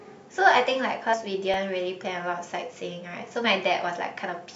so I think like cause we didn't really plan a lot of sightseeing right so my dad was like kind of